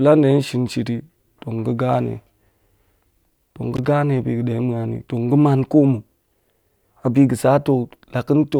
la̱an nda̱n shin shit i tong ga̱ gane, tong ga̱ ga̱ ne bi ga̱ de'en ma̱ani tong ga̱ gane ko-mma̱, abi ga̱ sa ta̱ la ga̱n ntong